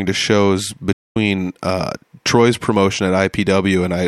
to shows between uh, Troy's promotion at IPW, and I,